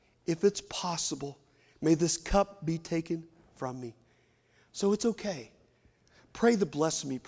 if it's possible, may this cup be taken from me. So it's okay. Pray the bless me